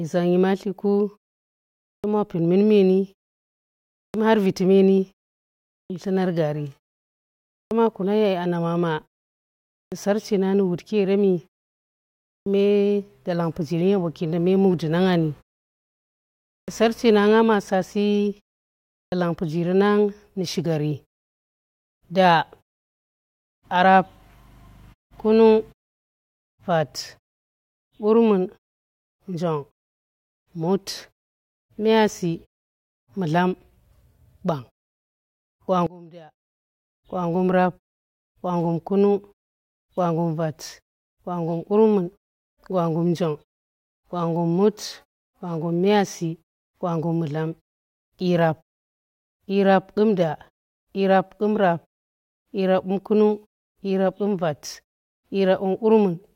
nyeza nyomatli ku, chem wa pit mun meeni, kin har viti mee ni. kini thugar gaari, chem wa kung ye anna mama, nu sarchi na nu wut ki yeremi. kume dalang pujiri nyan gwa ki nda me mukhdi nanga niye sarchi na nga ma sa. si dalang pujiri nang nu shiga ri da, arap, kunung, vat, qurmun, ngong. mut, myazi, mydlam, gwang, gwangyum, da, rap, kunung, gwangyum qurmun, gwangyum njong, gwangyum mut, gwangyum myazi, gwangyum mud lam, dyi rap,. dyi rap qum da, dyi ram qum rap, dyi rap qum kunung, dyi rap qump njong, dyi rap qum, qurmun,